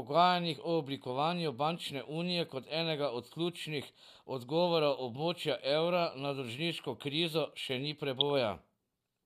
pogajanjih o oblikovanju bančne unije kot enega od ključnih odgovorov območja evra na dolžniško krizo še ni preboja.